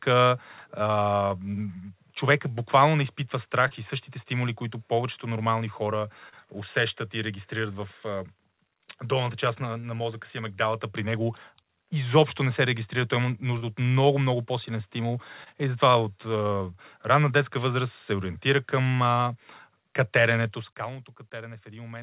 а, човека буквално не изпитва страх и същите стимули, които повечето нормални хора усещат и регистрират в а, долната част на, на мозъка си, амигдалата при него, изобщо не се регистрира, той има нужда от много, много по-силен стимул. И затова от а, ранна детска възраст се ориентира към а, катеренето, скалното катерене в един момент